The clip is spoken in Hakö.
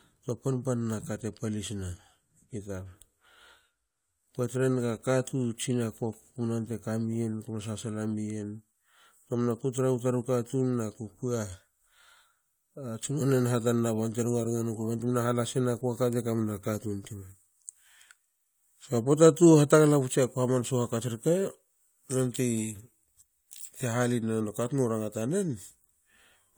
toa panna kate palisna. Kotrenga katu tsiniaku komno antuei kamiyen komno sasala miyen ktomna ku tra u taru katun naku,"pia tsunone naha bante rehena parpar pota pota. Kue tregen i tar nontru hats na niati nonte halinma nona katun. Aku lam tru tama guku nu tsinaguku mnu katun u tson moni tsaha. kba kue trenga toa pan pnna kate palisni tar. Kotrenga katu tsiniaku komno antuei kamien komno sasala mien ktomna kutra u taru katun naku "pua tsunono enha tanna bante rngarnge nuku bante mne hala senaku aka te kamna katun tin?A pota tu hatagla puts hamnasiaku hakats rke nonte hala mia katun u ranga tanen